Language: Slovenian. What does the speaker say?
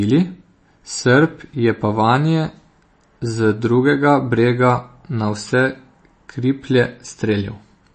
Srb je pa vanje z drugega brega na vse kriplje streljal.